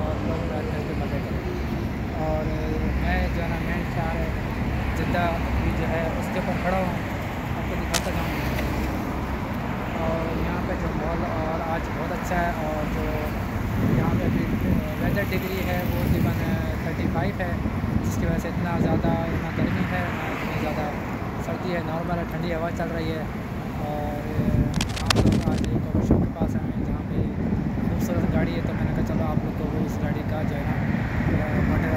और long drive पर मजे करें और मैं जो है ना मेन शहर है जिद्दा भी जो है उसके ऊपर खड़ा हूँ आपको दिखाता जाऊँगा और यहाँ पे जो मॉल और आज बहुत अच्छा है और जो यहाँ पे अभी वेदर डिग्री है वो तकरीबन थर्टी फाइव है जिसकी वजह से इतना ज़्यादा इतना गर्मी है ना इतनी ज़्यादा सर्दी है नॉर्मल है ठंडी हवा चल रही है और हम लोग आज होगा आप लोग तो वो इस गाड़ी का जो है ना मोटिवाई